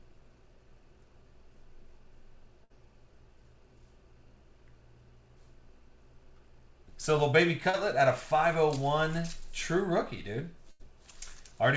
So little baby cutlet at a 501, true rookie, dude. Already